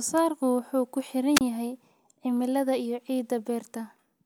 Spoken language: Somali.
Wax-soo-saarku wuxuu ku xiran yahay cimilada iyo ciidda beerta.